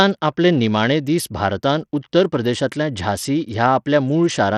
आपले निमाणे दीस भारतांत उत्तर प्रदेशांतल्या झांसी ह्या आपल्या मूळ शारांत